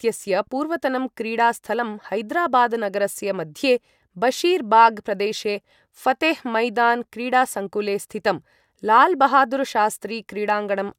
पूर्वतनं क्रीडास्थलं हैदराबादनगरस्य मध्ये बशीर् बाग् प्रदेशे ऴतेह् मैदान् क्रीडासङ्कुले स्थितम् लालबहादुरशास्त्री क्रीडाङ्गणम्